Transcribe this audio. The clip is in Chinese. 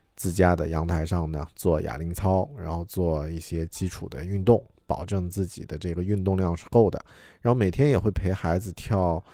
自家的阳台上呢做哑铃操，然后做一些基础的运动。保证自己的这个运动量是够的，然后每天也会陪孩子跳，